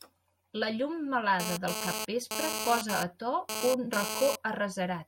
La llum melada del capvespre posa a to un racó arrecerat.